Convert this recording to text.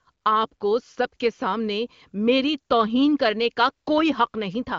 آپ کو سب کے سامنے میری توہین کرنے کا کوئی حق نہیں تھا۔